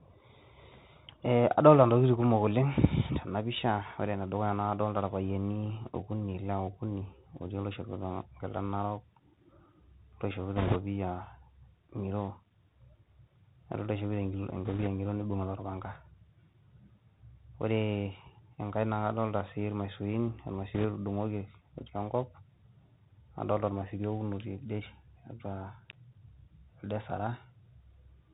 Adolita inatoki kumuk oleng tena pisha ,wore enedukua naa kadolita irpayiani okuni , ilewa okuni , etii oloishopito enkila narok ,oloishopito enkopiyia ngiro nibungita orpanga . Wore engai naa kadolita sii irmaisurin ormasuri ootungoki otii enkop ,nadoolita ormasuri ouno tidie cs ata cs elde saraa